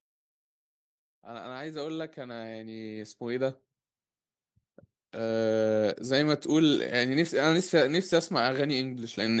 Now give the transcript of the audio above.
انا انا عايز اقول لك انا يعني اسمه ايه ده آه زي ما تقول يعني نفسي انا نفسي نفسي اسمع اغاني انجلش لان